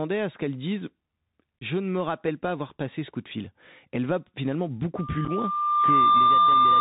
à ce qu'elle dise Je ne me rappelle pas avoir passé ce coup de fil. Elle va finalement beaucoup plus loin que les attentes de